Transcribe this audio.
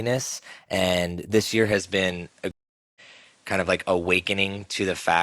happiness, and this year has been a kind of like awakening to the fact